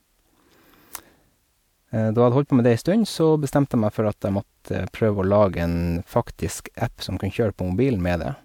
Da jeg hadde holdt på med det ei stund, så bestemte jeg meg for at jeg måtte prøve å lage en faktisk app som kan kjøre på mobilen med det.